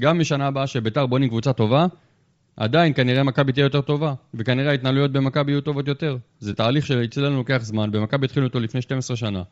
גם משנה הבאה שביתר בונים קבוצה טובה, עדיין כנראה מכבי תהיה יותר טובה, וכנראה ההתנהלויות במכבי יהיו טובות יותר. זה תהליך שאצלנו לוקח זמן, במכבי התחילו אותו לפני 12 שנה.